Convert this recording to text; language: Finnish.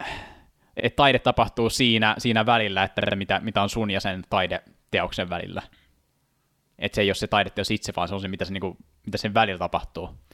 että taide tapahtuu siinä, siinä välillä, että mitä, mitä on sun ja sen taideteoksen välillä. Että se ei ole se taideteos itse, vaan se on se, mitä, se, niin kuin, mitä sen välillä tapahtuu.